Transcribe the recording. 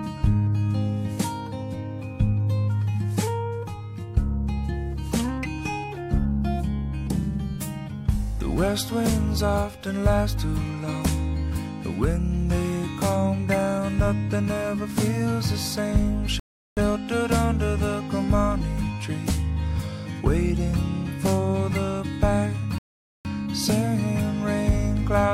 west winds often last too long But when they calm down, nothing ever feels the same Sheltered under the Kamani tree Waiting for the passing rain Clouds